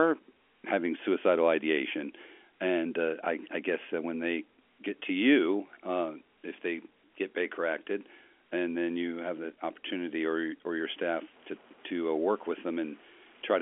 having suicidal ideation. And uh, I, I, guess uh, when they get to you, uh, if they get Baker acted, and then you have the opportunity or, or your staff to, to uh, work with them and try to